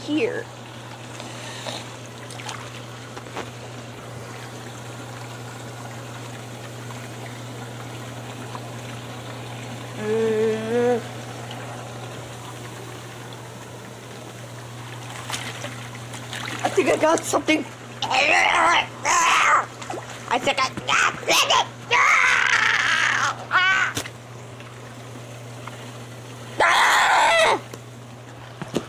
here. Mm-hmm. I think I got something I think I got it.